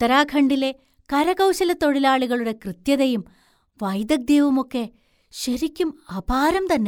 ഉത്തരാഘണ്ടിലെ കരകൗശലത്തൊഴിലാളികളുടെ കൃത്യതയും വൈദഗ്ധ്യവും ഒക്കെ ശരിക്കും അപാരം തന്നെ.